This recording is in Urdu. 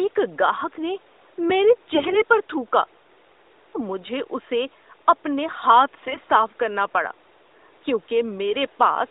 ایک گاہک نے میرے چہرے پر تھوکا۔ مجھے اسے اپنے ہاتھ سے صاف کرنا پڑا کیونکہ میرے پاس